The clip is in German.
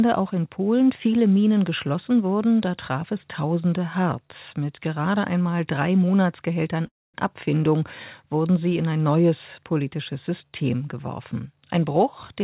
auch in Polen viele Minen geschlossen wurden, da traf es Tausende hart. Mit gerade einmal drei Monatsgehältern Abfindung wurden sie in ein neues politisches System geworfen. Ein Bruch,